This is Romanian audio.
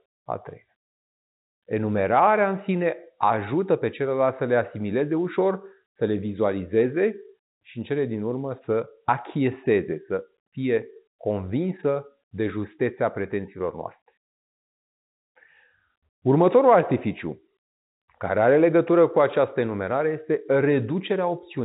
al treilea. Enumerarea în sine ajută pe celălalt să le asimileze ușor, să le vizualizeze și în cele din urmă să achieseze, să fie convinsă de justețea pretențiilor noastre. Următorul artificiu care are legătură cu această enumerare este reducerea